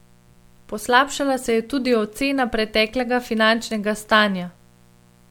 Poslabšala se je tudi ocena preteklega finančnega stanja.